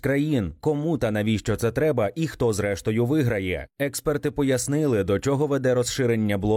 країн. Кому та навіщо це треба, і хто зрештою виграє. Експерти пояснили, до чого веде розширення блоку